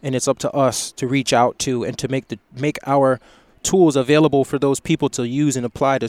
And it's up to us to reach out to and to make the make our tools available for those people to use and apply to